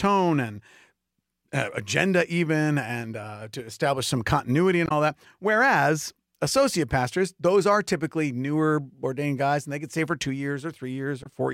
tone and uh, agenda, even, and uh, to establish some continuity and all that. Whereas associate pastors, those are typically newer ordained guys, and they could stay for two years or three years or four